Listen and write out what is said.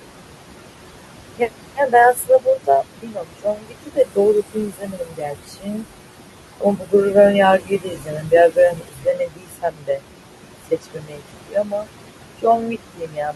Ya- Yani ben aslında burada bilmiyorum John Wick'i de doğru düzgün izlemedim gerçi. Ama bu Gurur ve Önyargı'yı da izlemedim. Biraz böyle hani izlemediysem de seçmemi etkiliyor ama John Wick diyeyim ya